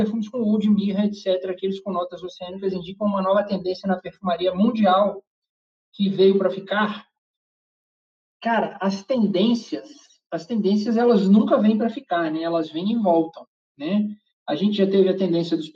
perfumes com oud, mirra, etc., aqueles com notas oceânicas, indicam uma nova tendência na perfumaria mundial que veio para ficar. Cara, as tendências, as tendências, elas nunca vêm para ficar, né? Elas vêm e voltam, né? A gente já teve a tendência dos